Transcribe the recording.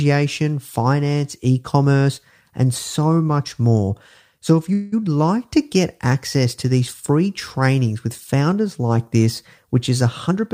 negotiation, finance, e commerce, and so much more. So, if you'd like to get access to these free trainings with founders like this, which is 100%